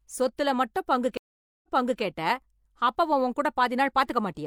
சொத்துல மட்டும் பங்கு கேட்ட, அப்பாவ உன் கூட பாதி நாள் பாத்துக்க மாட்டியா?